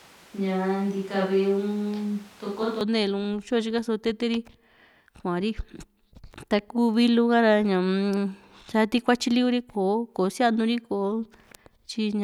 ña ntika ve´e uun toko tonel u tyo tyika so teteri kuari, taku vili ka´ra ñaa-m sa ti kuatyi li Kuri kò´o sianu ri kò´o tyi